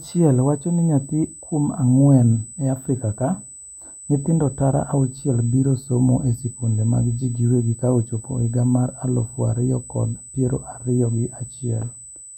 achiel wacho ni nyathi kuon ang'wen e Afrika ka, nyithindo tara auchiel biro somo e sikunde mag ji giwegi kochopo higa mar alufu ariyo kod alufu ariyo kod piero ariyo ga chiel.